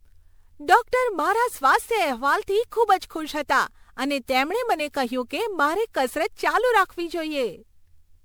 Doctor મારા સ્વાસ્થ્ય અહેવાલથી ખૂબ જ ખુશ હતા અને તેમણે મને કહ્યું કે મારે કસરત ચાલુ રાખવી જોઈએ.